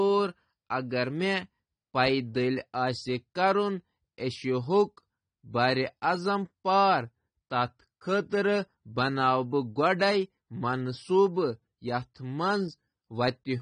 کٔرِو، اگر پیٚیہِ پیدل ایشیا پار کرُن۔ بہٕ بناوٕ اکھ منصوٗبہٕ تہٕ کَرٕ پنُن